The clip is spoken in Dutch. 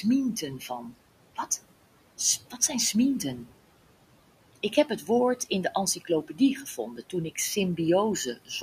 smienten van. Wat? Wat zijn smienten? Ik heb het woord in de encyclopedie gevonden toen ik symbiose